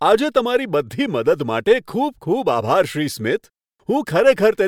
આજે તમારી બધી મદદ માટે ખૂબ ખૂબ આભાર, શ્રી સ્મિથ. હું ખરેખર